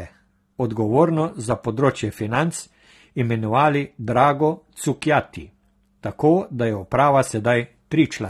odgovorno za področje financ, imenovali Drago Cukjati, tako da je uprava sedaj tričlanska.